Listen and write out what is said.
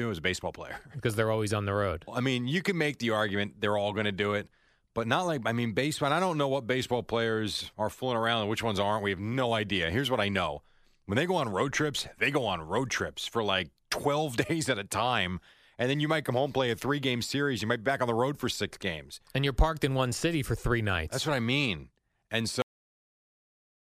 to is a baseball player because they're always on the road. I mean, you can make the argument they're all going to do it but not like I mean baseball. I don't know what baseball players are fooling around and which ones aren't. We have no idea. Here's what I know: when they go on road trips, they go on road trips for like 12 days at a time. And then you might come home, play a three game series. You might be back on the road for six games. And you're parked in one city for three nights. That's what I mean. And